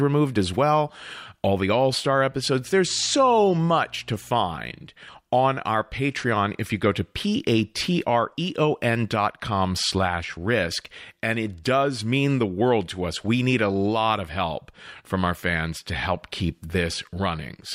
removed as well all the All Star episodes. There's so much to find on our Patreon if you go to p-a-t-r-e-o-n dot com slash risk. And it does mean the world to us. We need a lot of help from our fans to help keep this running. So